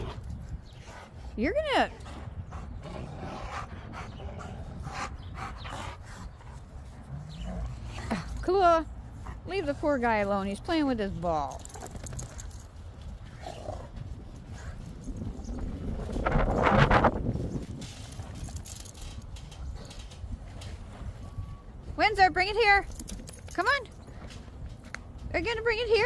You're gonna... Kahula, leave the poor guy alone. He's playing with his ball. Windsor, bring it here. Come on. Are you going to bring it here?